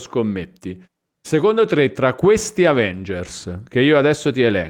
scommetti. Secondo te, tra questi Avengers, che io adesso ti